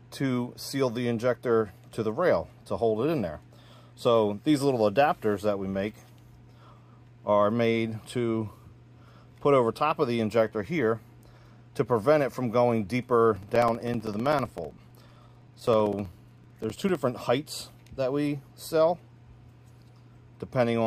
to seal the injector to the rail to hold it in there. So these little adapters that we make are made to put over top of the injector here to prevent it from going deeper down into the manifold. So there's two different heights that we sell depending